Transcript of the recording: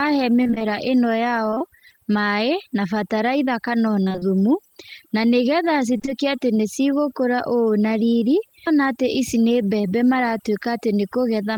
mahe mĩmera ĩno yao, maaĩ, na bataraitha kana ona thumu. Na nĩgetha cituĩke atĩ nĩ cigũkũra ũũ na riri, kuona atĩ ici nĩ mbembe maratuĩka atĩ nĩ kũgetha